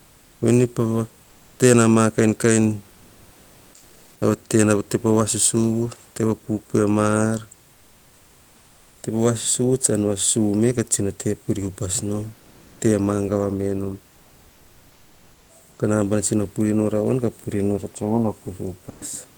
Tena pama kainkain, tepo vasusuvu, tepo vasusuvu, tepo pupui ar. Tepo susuvu tsan ya susu ka puiri upas nom temagava me nom. Kanabana, tsino puiri nora voan. Ka tsino puir nor a tsion va puri upas.